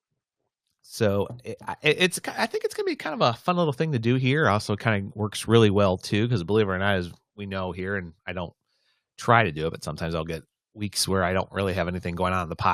so it, it's i think it's going to be kind of a fun little thing to do here also kind of works really well too because believe it or not as we know here and i don't try to do it but sometimes i'll get weeks where i don't really have anything going on in the